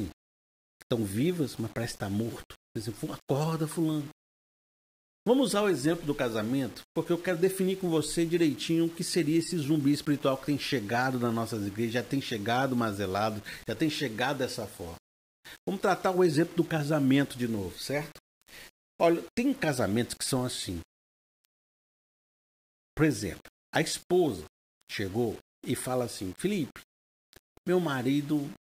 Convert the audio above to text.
Estão vivas, mas parece estar morto. Você diz, acorda, fulano. Vamos usar o exemplo do casamento, porque eu quero definir com você direitinho o que seria esse zumbi espiritual que tem chegado nas nossas igrejas, já tem chegado mazelado, já tem chegado dessa forma. Vamos tratar o exemplo do casamento de novo, certo? Olha, tem casamentos que são assim. Por exemplo, a esposa chegou e fala assim: Felipe, meu marido